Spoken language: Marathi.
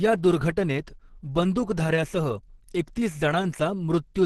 या दुर्घटनेत बंदूकधाऱ्यासह एकतीस जणांचा मृत्यू